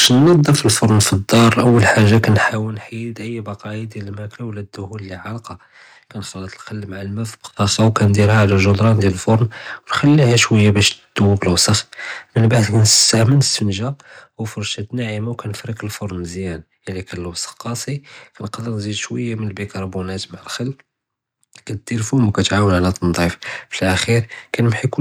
נְצַפֶּה אל-פָּרַן פַלְדָאר אוּל חַאגַ'ה קַנְחַاوֶל נְחַיֵד אַי בְּקָאיָה דְיַאל הַמַאקְלָה לוּ דַהוּן לִי עַלְקָה, קַנְחַלַּט הַחַל מְעַ אל-מַא פִּבְּחַאחָה וְקַנְדִירְהָ עַלַ אֶל-גְּדְרַאן דְיַאל אל-פָּרַן וְנְחַלִיהָ שְׁוַיָה בַּאש תְּדוּב אֶל-וּסְכּ, מִן בְּעְד קַנְסְתַעְמֵל סְפַנְג'ה וּפַרְשָׁה נַעְמָה וְקַנְפַרְק אל-פָּרַן מְזְיָאן, אִלַא קָאן אֶל-וּסְכּ קַאסִי קַנְקְדֵר נְזִיד שְׁוַיָה מִן אל-בֵּיקַרְבּוֹנַאת מְעַ הַחַל, קַתְדִירְהֶם וְקַתְעַאוּד עַלַ אֶל-תְּנְזִיף, פַּל-אַחִיר קַנְמְחִי